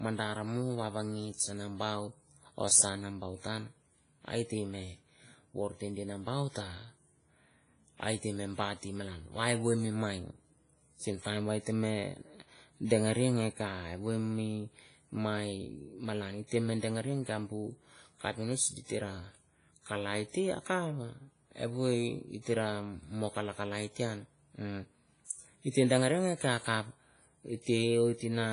mandar mo wawagitch nambut osa nambut iete me worotan simtar megeiveri ota ka evo mi mai gui ke demari bu kapinatch ta kelai akap wout mo kalaka tai te an ete degere wekap wet ni